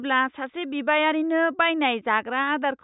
जेब्ला सासे बिबायारिनो बायनाय जाग्रा आदारखौ